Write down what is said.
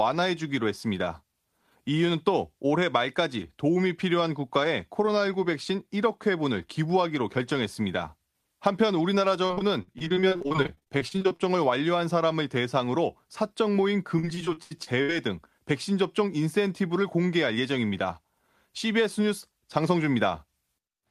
완화해 주기로 했습니다. EU는 또 올해 말까지 도움이 필요한 국가에 코로나19 백신 1억 회분을 기부하기로 결정했습니다. 한편 우리나라 정부는 이르면 오늘 백신 접종을 완료한 사람을 대상으로 사적 모임 금지 조치 제외 등 백신 접종 인센티브를 공개할 예정입니다. CBS 뉴스 장성주입니다.